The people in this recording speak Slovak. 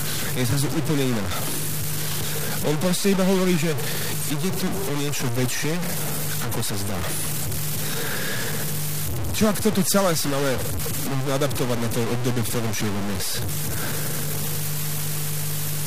je zrazu úplne iná. On proste iba hovorí, že ide tu o niečo väčšie, ako sa zdá. Čo ak toto celé si máme možno adaptovať na to obdobie, v ktorom žijeme dnes?